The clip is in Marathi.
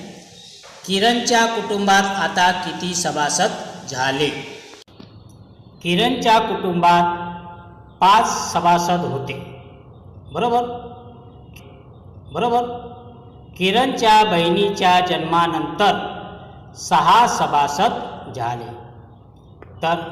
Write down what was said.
किरणच्या कुटुंबात आता किती सभासद झाले किरणच्या कुटुंबात पाच सभासद होते बरोबर किरणच्या बहिणीच्या जन्मानंतर सहा सभासद झाले तर